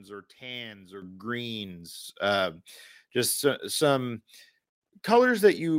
or tans or greens, uh, just so, some colors that you